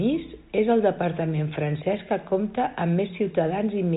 és el departament francès que compta amb més ciutadans